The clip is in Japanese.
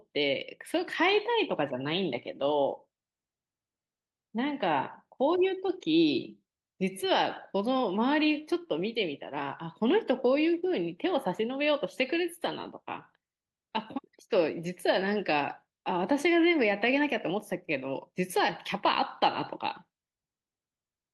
って、それを変えたいとかじゃないんだけど、なんかこういう時、実はこの周りちょっと見てみたら、あ、この人こういうふうに手を差し伸べようとしてくれてたなとか、あ、この人、実はなんか、あ、私が全部やってあげなきゃって思ってたけど、実はキャパあったなとか、